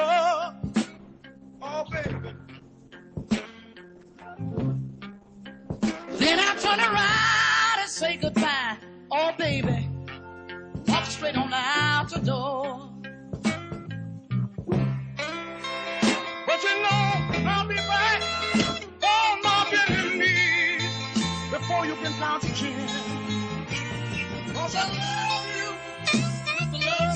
Oh, baby. Then I turn around and say goodbye. Oh, baby. Walk straight on out the door. Cause I love you with a love